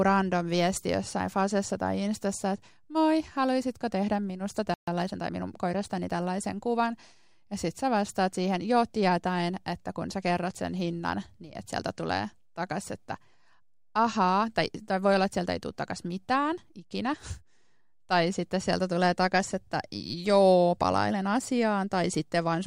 random viesti jossain Fasessa tai Instassa, että moi, haluaisitko tehdä minusta tällaisen tai minun koirastani tällaisen kuvan, ja sitten sä vastaat siihen jo tietäen, että kun sä kerrot sen hinnan, niin että sieltä tulee takaisin, että ahaa, tai, tai voi olla, että sieltä ei tule takaisin mitään ikinä. Tai sitten sieltä tulee takaisin, että joo, palailen asiaan, tai sitten vaan